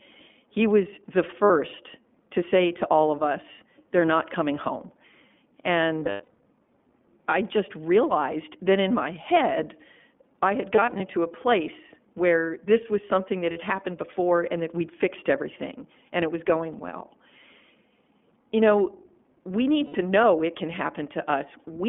He was the first to say to all of us, they're not coming home. And I just realized that in my head, I had gotten into a place where this was something that had happened before and that we'd fixed everything and it was going well you know, we need to know it can happen to us. We